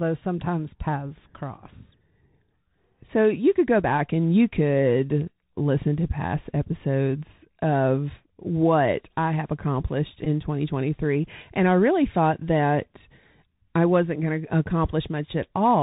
sometimes paths cross. So you could go back and you could listen to past episodes of what I have accomplished in 2023. And I really thought that I wasn't going to accomplish much at